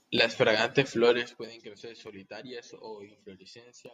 Las fragantes flores pueden crecer solitarias o en inflorescencias